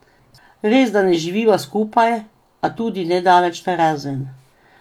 Resda ne živiva skupaj, a tudi ne daleč narazen.